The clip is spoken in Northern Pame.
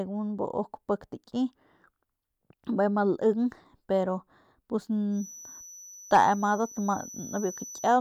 segun bu uk pik taky bijiy ama ling pero pus te amadat biu kakiuant